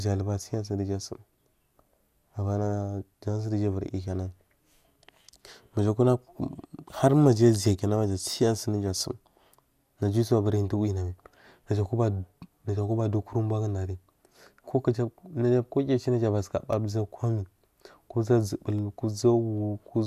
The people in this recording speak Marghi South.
gaja aru ga siya sunja asum abana jan sun ja uviriyu kenan maja kuraku harmaja a zeya kenan maja asuya sunja a sum naja a zuwabura dowu winamai najakuba naja akuba a dowu kur ubuwo udari kukuja kukiya aciwo naja batuka buwu a zako miyi kowu uza uzubul kowu kura wuu kowu